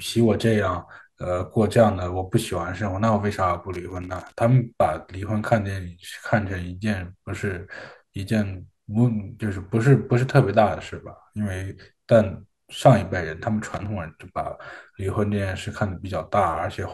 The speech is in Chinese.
其我这样，呃，过这样的我不喜欢的生活，那我为啥不离婚呢？他们把离婚看见看成一件不是一件不就是不是不是特别大的事吧，因为但上一辈人他们传统人就把离婚这件事看得比较大，而且